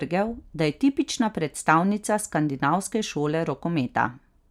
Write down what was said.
navrgel, da je tipična predstavnica skandinavske šole rokometa.